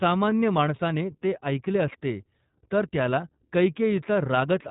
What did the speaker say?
सामान्य माणसाने ते ऐकले असते तर त्याला कैकेयीचा रागच